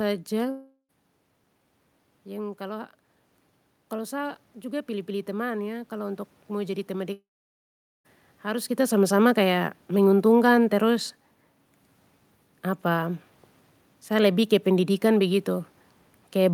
saja, yang kalo-kalo sa juga pilih pilih teman ya kalo untuk mau jadi teman harus kita sama sama kaya menguntungkan terus sa lebih ke pendidikan begitu, kaya